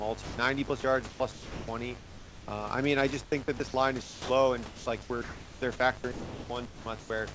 alts 90 plus yards plus 320. Uh, I mean, I just think that this line is low and just like we're they're factoring in week one too much where